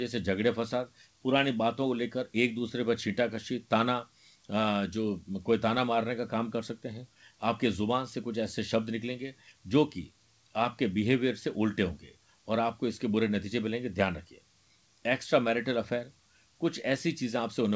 से झगड़े फसाद पुरानी बातों को लेकर एक दूसरे पर छीटाकशी ताना जो कोई ताना मारने का काम कर सकते हैं आपके ज़ुबान से कुछ ऐसे शब्द निकलेंगे जो कि आपके बिहेवियर से उल्टे होंगे और आपको इसके बुरे नतीजे मिलेंगे ध्यान रखिए एक्स्ट्रा मैरिटल अफेयर कुछ ऐसी चीज़ें आपसे होने